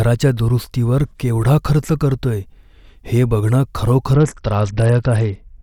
घराच्या दुरुस्तीवर केवढा खर्च करतोय हे बघणं खरोखरच त्रासदायक आहे.